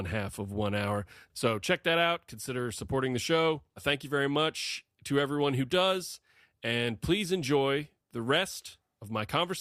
half of one hour. So check that out. Consider supporting the show. Thank you very much to everyone who does. And please enjoy the rest of my